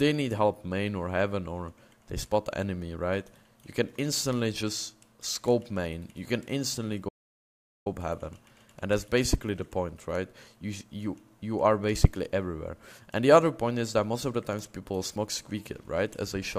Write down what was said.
they need help main or heaven or they spot the enemy, right? You can instantly just scope main. You can instantly go scope heaven. And that's basically the point, right? You you you are basically everywhere. And the other point is that most of the times people smoke squeaky, right? As I shown